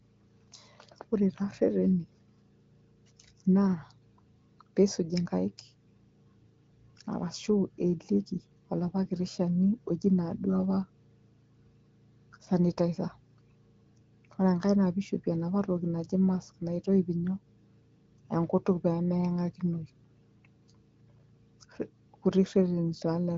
ore taa irreteni naa piisuji inkaik arashu eelieki olapa kiti shani oji naaduo apa sanitizer ore enkae naa pishopi enapa toki naji mask naitoip nyoo enkutuk pemeyang'akinoi irkuti reteni taa